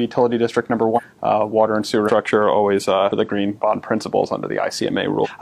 Utility District number Uh, water and sewer infrastructure, always uh, for the green bond principles under the ICMA rules.